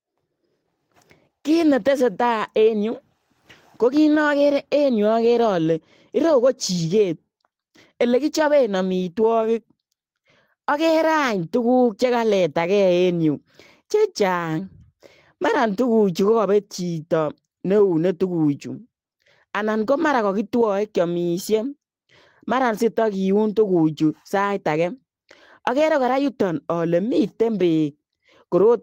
Kiit ne tesetai en Yuu ko kiit nagere en Yuu agere ale ireyuu ko chikeet ele kichapeen amitwagiik agere aany tuguuk che kaletagei en Yuu che chaang maran tuguchuu ko ko chapee chitoo ne iunee tuguuk chuu anan ko mara kakitwae kiamishe mara sitakiuun tuguuk chuu sait age agere kora yutoon ale miten beek korotweek